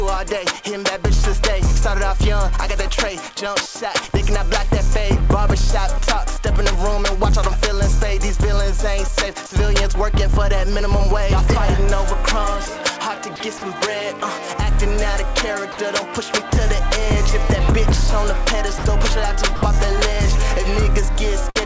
all day, hitting bad bitches this day. Started off young, I got that tray, jump shot. They cannot block that fade. Barbershop talk, step in the room and watch all them feelings fade. These villains ain't safe. Civilians working for that minimum wage. Y'all fighting over crumbs, hard to get some bread. Uh, acting out of character, don't push me to the edge. If that bitch on the pedestal, push it out to off the ledge. If